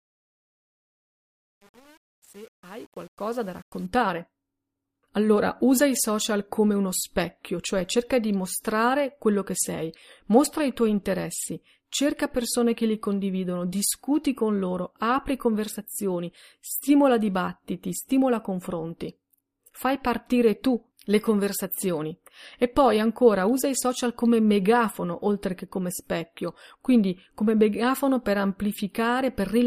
Però funziona se hai qualcosa da raccontare. Allora, usa i social come uno specchio, cioè cerca di mostrare quello che sei, mostra i tuoi interessi, cerca persone che li condividono, discuti con loro, apri conversazioni, stimola dibattiti, stimola confronti. Fai partire tu le conversazioni. E poi ancora usa i social come megafono oltre che come specchio, quindi come megafono per amplificare, per